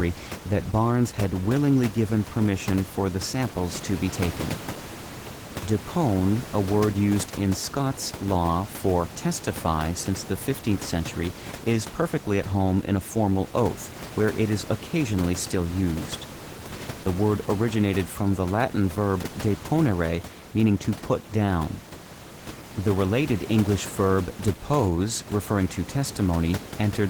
that Barnes had willingly given permission for the samples to be taken. Depone, a word used in Scots law for testify since the 15th century, is perfectly at home in a formal oath, where it is occasionally still used. The word originated from the Latin verb deponere, meaning to put down. The related English verb depose, referring to testimony, entered